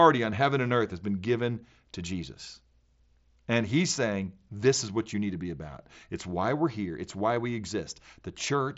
on heaven and earth has been given to Jesus. And he's saying, this is what you need to be about. It's why we're here, it's why we exist. The church